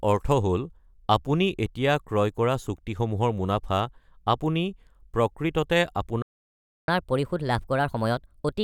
অৰ্থ হ'ল আপুনি এতিয়া ক্ৰয় কৰা চুক্তিসমূহৰ মুনাফা আপুনি প্ৰকৃততে আপোনাৰ পৰিশোধ লাভ কৰাৰ সময়ত অতি